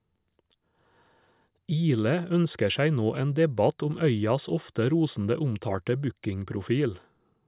Ihle ønsker seg nå en debatt om Øyas ofte rosende omtalte bookingprofil.